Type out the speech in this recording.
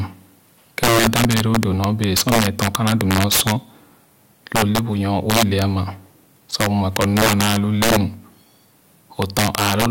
ken m da da bee loo doo nu bee sor nee tɔn kaana dun nor sor loo le bu nyoue ile ama sa o muɛ kɔ nɔa mɛ ana loo lenu tɔn ààloo